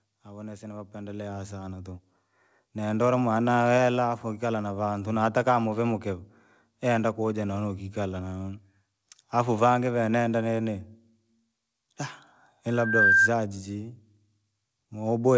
awanasina upendeleo sana tuku. Nenda ulu mwana hela afu ikala navantu na hatakama muve mukewe, yenda kuja nonokikala, afu vangi venenda nini. ilabda usajiji, uboe